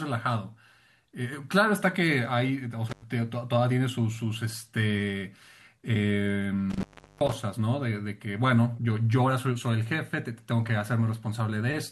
relajado. Eh, claro está que hay, o te- to- todavía tiene sus, sus este, em, cosas, ¿no? De, de que, bueno, yo, yo ahora soy, soy el jefe, te- tengo que hacerme responsable de